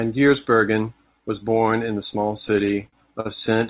Van Giersbergen was born in the small city of Sint